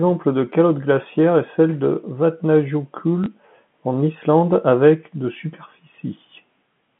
exemple de calotte glaciaire est celle de Vatnajökull en Islande avec de superficie.